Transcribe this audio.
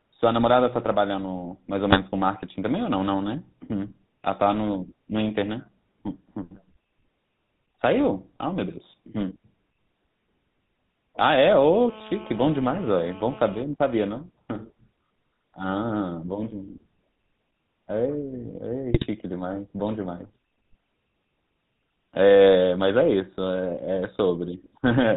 sua namorada tá trabalhando mais ou menos com marketing também ou não? Não, né? Hum. Ela tá no, no Inter, né? Hum, hum. Saiu? Ah, meu Deus. Hum. Ah, é? Ô, que chique, bom demais, velho. Bom saber, não sabia, não? Ah, bom demais. Ei, ei, chique demais, bom demais. É, mas é isso, é, é sobre.